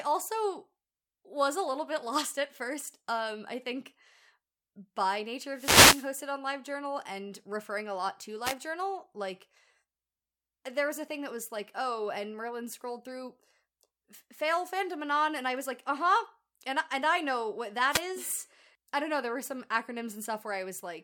also was a little bit lost at first. Um, I think by nature of this being hosted on LiveJournal and referring a lot to LiveJournal, like there was a thing that was like, oh, and Merlin scrolled through fail fandom and on, and I was like, uh huh, and and I know what that is. I don't know. There were some acronyms and stuff where I was like,